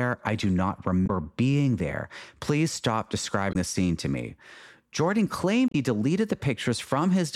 there. I do not remember being there. Please stop describing the scene to me. Jordan claimed he deleted the pictures from his